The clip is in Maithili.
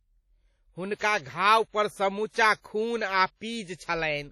हुनका घावपर समूचा खून आ पीज छलनि।